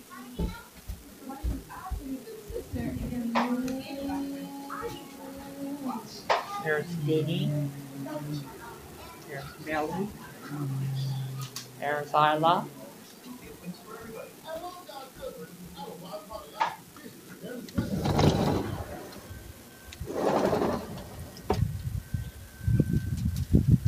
There's Denny. There's Melly. There's Isla.